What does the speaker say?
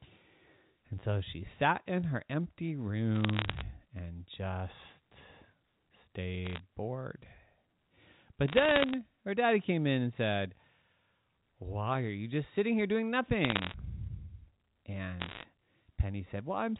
And so she sat in her empty room and just stayed bored. But then her daddy came in and said, Why are you just sitting here doing nothing? And Penny said, Well, I'm